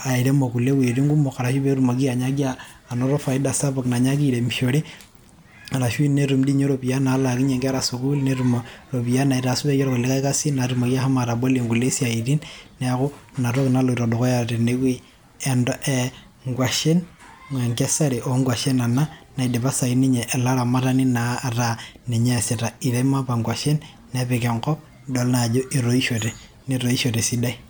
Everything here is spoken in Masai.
airemo weujitin kumok ashu peetumoki anoto faida sapuk naitoki airemishore arashu etum dii ninye ropiyani nalaakinye nkera sukuul netum iropiyani naasaie kulie siaitin kumok pee etumoki ashomo atabolo kulie siaitin neaku ina toki naloito dukuya tene wueji eh nkuashen ekesare oo nkuashen ena eidipa sai ninye ele aramatani naa ataa ninye easita iremo apa nkuashen nepik enkop nidol naa ajo etoishote netoishote esidai.